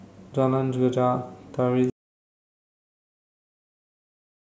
Jalan Greja Tyrwhitt